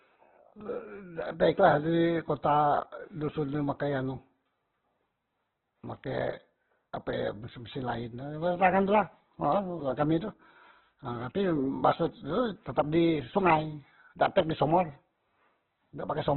dak tek la di kota doson tu makai anu, makek ape mesen- mesen laen tu ha pake tangan tu la ha eh kami tu, tapi maksod tu tetep di sungai dak tek di somor, dak pakai